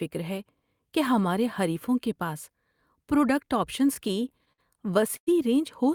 فکر ہے کہ ہمارے حریفوں کے پاس پروڈکٹ آپشنز کی وسیع رینج ہو